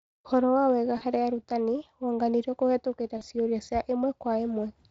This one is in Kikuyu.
ũhoro wa wega hari arutani wonganirio kũhetũkĩra ciũria cia ĩmwe kwa ĩmwe.